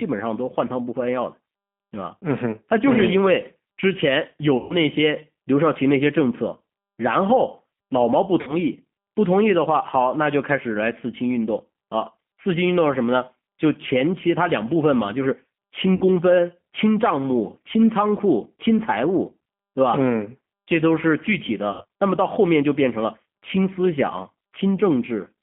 本上都换汤不换药的，对吧？嗯哼，他就是因为之前有那些刘少奇那些政策，然后老毛不意，不同意的话，好，那就开始来四清运动啊。四清运动是什么呢？就前期它两部分嘛，就是清公分、清账目、清仓库、清财务，对吧？嗯，这都是具体的。那么到后面就变成了清思想、清政治、